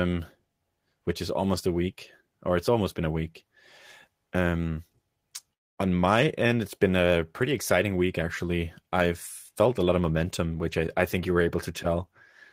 which is almost a week, or it's almost been a week. Um, on my end, it's been a pretty exciting week, actually. I've felt a lot of momentum, which I, I think you were able to tell.